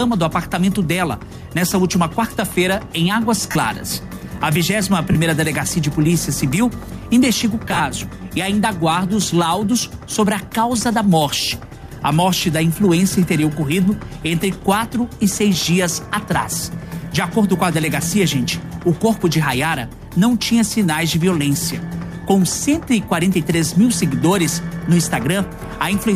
do apartamento dela nessa última quarta-feira em Águas Claras. A 21ª Delegacia de Polícia Civil investiga o caso e ainda aguarda os laudos sobre a causa da morte. A morte da influencer teria ocorrido entre quatro e seis dias atrás. De acordo com a delegacia, gente, o corpo de Rayara não tinha sinais de violência. Com 143 mil seguidores no Instagram, a